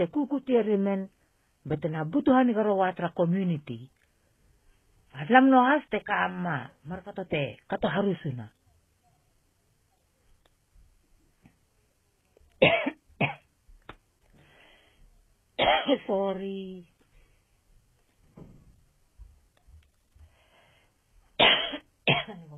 kukuterumen batena butu haniga rowa tara community. Lam nuahas te kamema mar kato te kato harusuna.